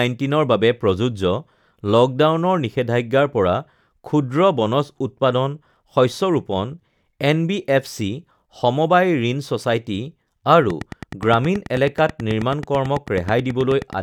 ১৯ৰ বাবে প্ৰযোজ্য লকডাউনৰ নিষেধাজ্ঞাৰ পৰা ক্ষুদ্ৰ বনজ উৎপাদন, শস্য ৰোপণ, এনবিএফচি, সমবায় ঋণ ছ'চাইটি আৰু গ্ৰামীণ এলেকাত নিৰ্মাণ কৰ্মক ৰেহাই দিবলৈ